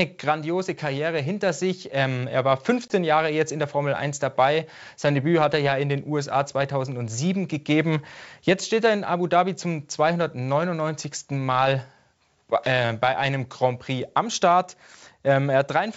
grandiose Karriere hinter sich. Ähm, er war 15 Jahre jetzt in der Formel 1 dabei. Sein Debüt hat er ja in den USA 2007 gegeben. Jetzt steht er in Abu Dhabi zum 299. Mal äh, bei einem Grand Prix am Start. Ähm, er hat